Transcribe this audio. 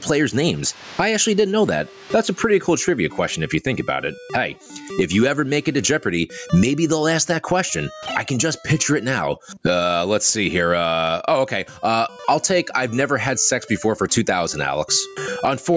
players' names. I actually didn't know that. That's a pretty cool trivia question if you think about it. Hey, if you ever make it to Jeopardy, maybe they'll ask that question. I can just picture it now. Uh, let's see here. Uh, oh, okay. Uh, I'll take I've Never Had Sex Before for 2000, Alex. Unfortunately,